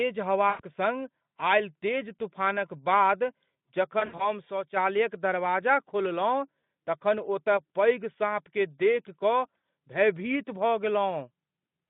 तेज हवाक सङ्ग आयल तेज तूफानक बाद जखन हम शौचालयक दरवाजा खोललहुँ तखन ओतय पैघ साँपकेँ देखि कऽ भयभीत भऽ गेलहुँ।